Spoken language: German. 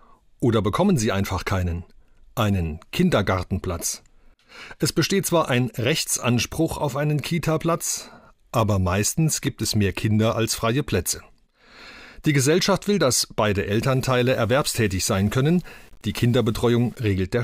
Oder bekommen Sie einfach keinen? Einen Kindergartenplatz. Es besteht zwar ein Rechtsanspruch auf einen Kita-Platz, aber meistens gibt es mehr Kinder als freie Plätze. Die Gesellschaft will, dass beide Elternteile erwerbstätig sein können, die Kinderbetreuung regelt der